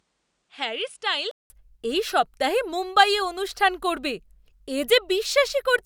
Harry Styles এই সপ্তাহে মুম্বাইয়ে অনুষ্ঠান করবে, এ যে বিশ্বাসই করতে